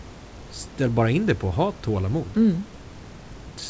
ställ bara in det på ha tålamod. Mm.